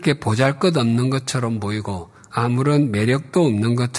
보잘 것 없는 것처럼 보이고 아무런 매력도 없는